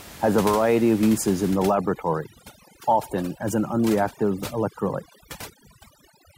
has a variety of uses in the laboratory, often as an unreactive electrolyte.